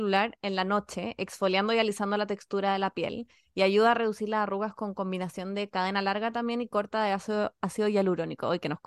celular en la noche, exfoliando y alisando la textura de la piel, y ayuda a reducir las arrugas con combinación de cadena larga también y corta de ácido, ácido hialurónico. Hoy que nos,